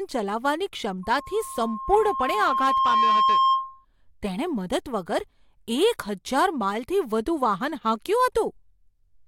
ચલાવવાની ક્ષમતાથી સંપૂર્ણપણે આઘાત પામ્યો હતો! તેણે મદદ વગર એક હજાર માઈલથી વધુ વાહન હાંક્યું હતું!